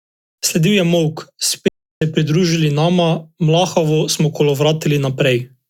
Sledil je molk, spet se pridružili nama, mlahavo smo kolovratili naprej.